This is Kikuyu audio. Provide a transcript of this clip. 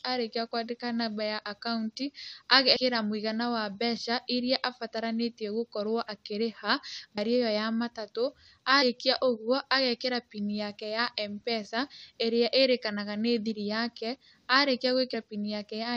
arĩkia kwandĩka namba ya akaũnti, agekĩra mũigana wa mbeca iria abataranĩtio gũkorwo akĩrĩha ngari ĩyo ya matatũ, arĩkia ũguo agekĩra pin yake ya Mpesa ĩrĩa ĩrĩkanaga nĩ thiri yake, arĩkia gũĩkĩra pin yake ya